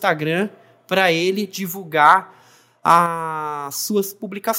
Instagram para ele divulgar as suas